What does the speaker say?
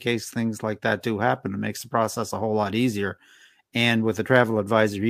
case things like that do happen. It makes the process a whole lot easier. And with a travel advisor,